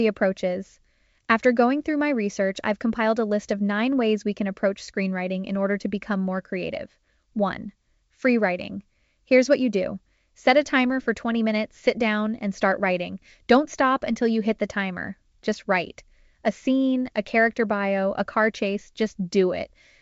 the approaches. After going through my research, I've compiled a list of nine ways we can approach screenwriting in order to become more creative. 1. Free writing. Here's what you do set a timer for 20 minutes, sit down, and start writing. Don't stop until you hit the timer. Just write. A scene, a character bio, a car chase, just do it.